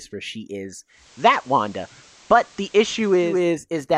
where she is that Wanda. But the issue is is that